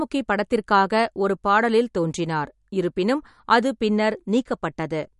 முகி' படத்திற்காக ஒரு பாடலில் தோன்றினார், இருப்பினும், அது பின்னர் நீக்கப்பட்டது.